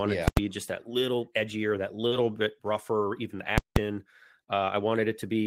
wanted yeah. be just that little edgier that little bit rougher even the action uh, i wanted it to be